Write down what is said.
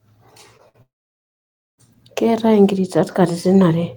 keetae ingiritat katitin are.